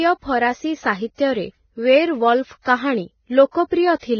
ଫରାସୀ ସାହିତ୍ୟରେ ୱେରୱଲ୍ଫ କାହାଣୀ ଲୋକପ୍ରିୟ